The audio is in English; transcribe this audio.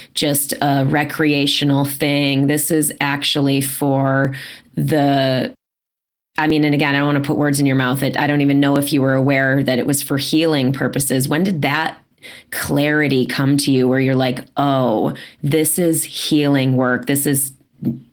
just a recreational thing this is actually for the I mean, and again, I don't want to put words in your mouth. I don't even know if you were aware that it was for healing purposes. When did that clarity come to you where you're like, oh, this is healing work. This is